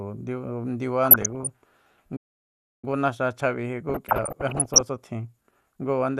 duju ndibande ku ngu naxa chjabiji ku k'ia bejun tsjuatjin tsjuatjinji ngu